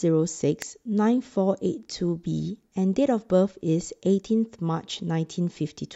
Zero six nine four eight two B and Date of birth IS eighteenth March nineteen fifty